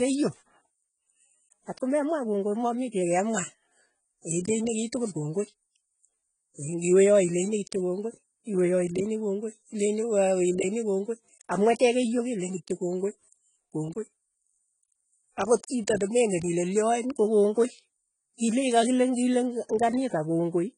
keiyo, ng'ot ko memwai kongoi ko mamii kiy ke mwaa, ileini kiy tukul kongoi, eeh, ng'iwe yoo ileini kongoi, iwe yaa ileini kongoi. ileini ko ileini kongoi, amu achek keiyo keleen kityo kongoi, kongoi akot chito nimeng'een ile lyooin ko kongoi, ileichi kakile ng'ile eng kanisa kongoi.